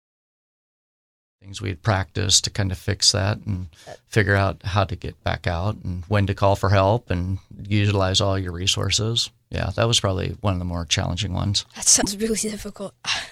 all the trainings and things we had practiced to kind of fix that and figure out how to get back out and when to call for help and utilize all your resources. Yeah, that was probably one of the more challenging ones. That sounds really difficult.